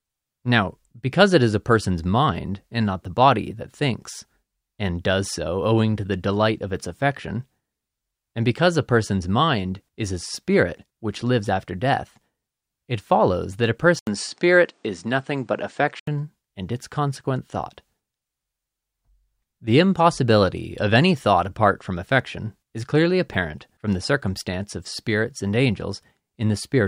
Now, because it is a person's mind and not the body that thinks, and does so owing to the delight of its affection, and because a person's mind is a spirit which lives after death, it follows that a person's spirit is nothing but affection and its consequent thought. The impossibility of any thought apart from affection is clearly apparent from the circumstance of spirits and angels in the spiritual